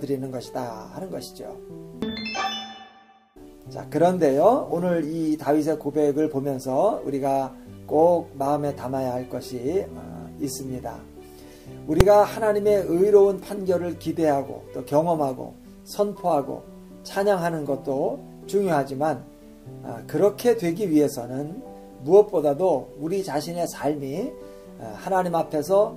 것이다 하는 것이죠. 자, 그런데요. 오늘 이 다윗의 고백을 보면서 우리가 꼭 마음에 담아야 할 것이 아, 있습니다. 우리가 하나님의 의로운 판결을 기대하고 또 경험하고 선포하고 찬양하는 것도 중요하지만 아, 그렇게 되기 위해서는 무엇보다도 우리 자신의 삶이 아, 하나님 앞에서